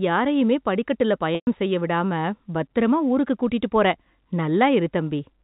யாரையுமே படிக்கட்டுல பயணம் செய்ய விடாம பத்திரமா ஊருக்குக் கூட்டிட்டு போற. நல்லா இரு தம்பி.